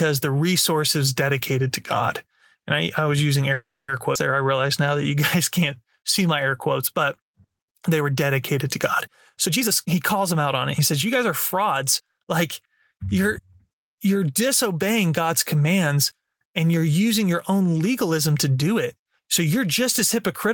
because the resource is dedicated to God. And I, I was using air quotes there. I realize now that you guys can't see my air quotes, but they were dedicated to God. So Jesus, he calls them out on it. He says, You guys are frauds. Like you're you're disobeying God's commands and you're using your own legalism to do it. So you're just as hypocritical